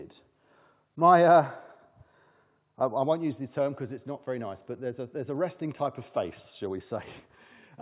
My, uh, I, I, won't use the term because it's not very nice, but there's a, there's a resting type of face, shall we say.